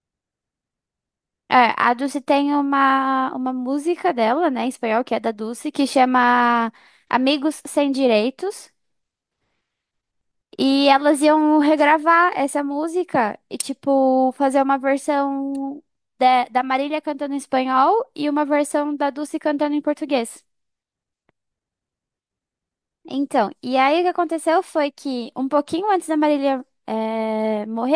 É, a Dulce tem uma, uma música dela, né, em espanhol, que é da Dulce, que chama Amigos Sem Direitos. E elas iam regravar essa música e, tipo, fazer uma versão da da Marília cantando em espanhol e uma versão da Dulce cantando em português. Então, e aí o que aconteceu foi que, um pouquinho antes da Marília, eh, morrer,